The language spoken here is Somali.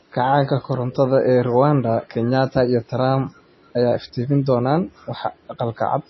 Kacaanka korontada ee Rwanda' Kenyatta iyo Trump ayaa iftiimin doona waxa Aqalka Cad?